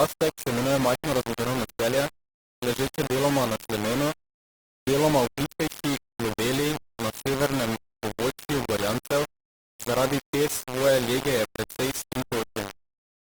Hrastek se imenuje majhno razloženo naselje, ležeče deloma na slemenu, deloma v plitvejši globeli na severnem pobočju Gorjancev, zaradi te svoje lege je precej skrito očem.